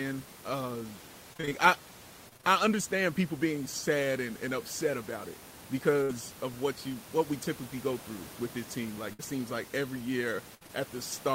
again uh thing. I I understand people being sad and, and upset about it because of what you what we typically go through with this team. Like it seems like every year at the start